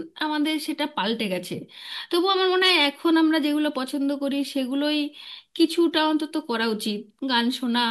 আমাদের সেটা পাল্টে গেছে তবু আমার মনে হয় এখন আমরা যেগুলো পছন্দ করি সেগুলোই কিছুটা অন্তত করা উচিত গান শোনা